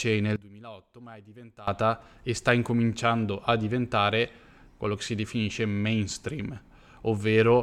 nel 2008, ma è diventata e sta incominciando a diventare quello che si definisce mainstream, ovvero